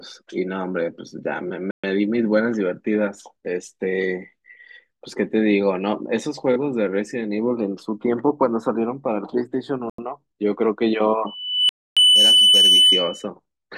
Y no, hombre, pues ya me, me di mis buenas divertidas. Este, pues qué te digo, ¿no? Esos juegos de Resident Evil en su tiempo, cuando salieron para el PlayStation uno, yo creo que yo era súper vicioso.